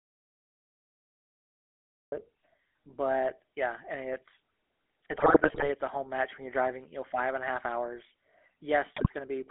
it. But yeah, I mean, it's it's hard to say it's a home match when you're driving, you know, five and a half hours. Yes, it's going to be